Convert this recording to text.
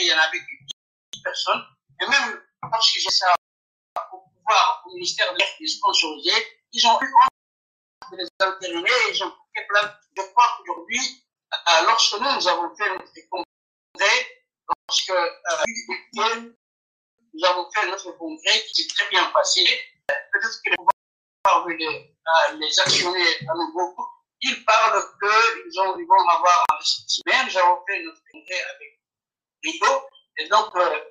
il y en avait que 10 personnes. Et même lorsque j'ai ça au pouvoir, au ministère de l'air sponsorisé, ils ont eu honte de les interrompre, et ils ont pris plein de fois qu'aujourd'hui, lorsque nous, nous avons fait notre congrès, lorsque euh, nous avons fait notre congrès qui s'est très bien passé, euh, peut-être que nous pouvoirs les, euh, les actionner à nouveau ils parlent qu'ils vont avoir un Même j'avais fait notre congrès avec Rigo. Et donc, euh,